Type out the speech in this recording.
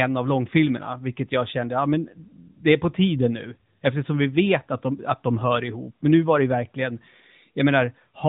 en av långfilmerna, vilket jag kände, ja men det är på tiden nu. Eftersom vi vet att de, att de hör ihop. Men nu var det verkligen, jag menar, har